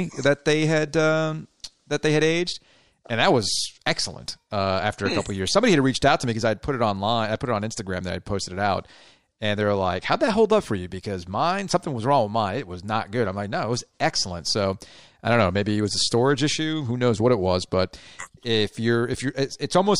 that they had um, that they had aged and that was excellent uh, after a hmm. couple years. Somebody had reached out to me because I'd put it online, I put it on Instagram that I'd posted it out, and they're like, "How'd that hold up for you?" Because mine, something was wrong with mine. It was not good. I'm like, "No, it was excellent." So I don't know. Maybe it was a storage issue. Who knows what it was? But if you're, if you're, it's, it's almost